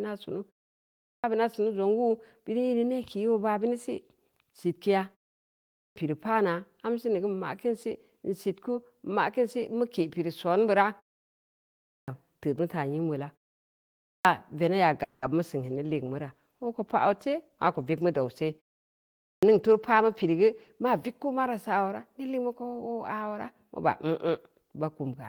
ya sunu, paa biniya sunu zong wuu, bineu i neu nee kii’n oo ba’ beuni si, sitkiya, pireu paana, am sineu geu n ma’ kin se? N sitku, n ma kinsi, mu ke pireu son beura, teud bu ta a nyim wula, bangya veneb yaa gabmu sin geu nee ligeu mura, ooko pa’ odse, maako vig ma dause, ningn turu paa mu pireu geu, maa vig ku maran saa oora, ned ligeu beu ko oo aa oora, mu baa mu nm, b akum ga